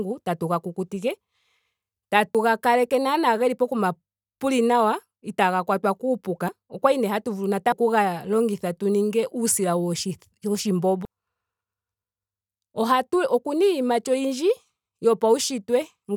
etatu ga kukutike. tatu ga kaleke naana geli pokuma puli nawa. itaaga kwatwa kuupuka. okwali nee natango hatu vulu oku ga longitha tu ninge uusila woshithi woshimbombo. Otatu okuna iiyimati oyindji yopaunshitwe